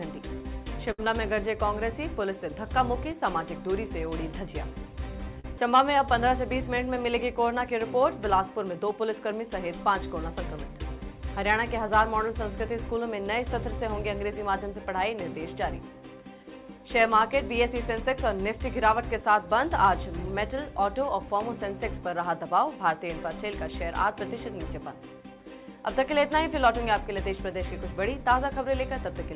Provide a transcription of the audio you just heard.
झंडी शिमला में गरजे कांग्रेसी पुलिस से धक्का मुक्की सामाजिक दूरी से उड़ी धजिया चंबा में अब 15 से 20 मिनट में मिलेगी कोरोना की रिपोर्ट बिलासपुर में दो पुलिसकर्मी सहित पांच कोरोना संक्रमित हरियाणा के हजार मॉडल संस्कृति स्कूलों में नए सत्र से होंगे अंग्रेजी माध्यम से पढ़ाई निर्देश जारी शेयर मार्केट बीएसई सेंसेक्स और निफ्टी गिरावट के साथ बंद आज मेटल ऑटो और फॉर्मो सेंसेक्स पर रहा दबाव भारतीय इंफ्राटेल का शेयर आठ प्रतिशत नीचे बंद अब तक के लिए इतना ही फिर लौटेंगे आपके लिए देश प्रदेश की कुछ बड़ी ताज़ा खबरें लेकर तब तक के